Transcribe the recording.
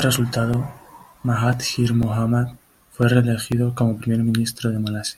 resultado, Mahathir Mohamad fue reelegido como primer ministro de Malasia.